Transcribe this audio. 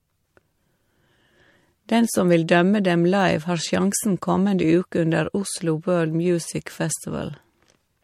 Den som vil dømme dem live, har sjansen kommende uke under Oslo World Music Festival.